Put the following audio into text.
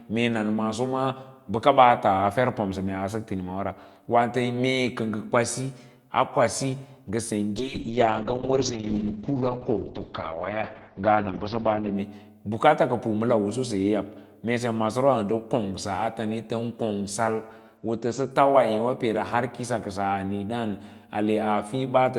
ee nan maaso ma bakaba a toa a fer pamsa ka asak tinima wara mee ka nga kwasi a kwasi nga sengye yaa ngan warsa kura kokta kaah waya ngaa na basaba a neme bukats ka pu ma lau usus aye ya mee sem maaso ran da konsa atam tan kong sak wotasa tauwa eewa har peera kisa kasaa a nii daan ale aa fir baata